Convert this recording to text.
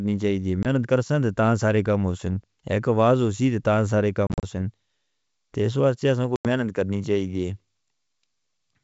کرنی چاہیے تھی۔ محنت کرسن تاں سارے کم ہو سن ایک آواز ہو سی تاں سارے کم ہو سن۔ اس واسطے ہم کو محنت کرنی چاہیے تھی۔